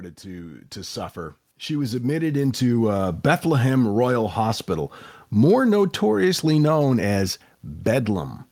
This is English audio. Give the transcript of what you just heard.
to, to suffer. She was admitted into uh, Bethlehem Royal Hospital, more notoriously known as Bedlam.